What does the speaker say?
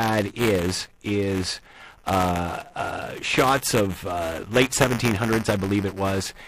ad is is. Uh, uh, shots of uh, late 1700s, I believe it was,